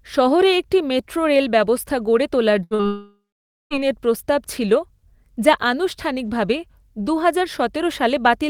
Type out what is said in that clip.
শহরে একটি metro rail ব্যবস্থা গড়ে তোলার জন্য দীর্ঘদিনের প্রস্তাব ছিল, যা আনুষ্ঠানিকভাবে দু হাজার সতেরো সালে বাতিল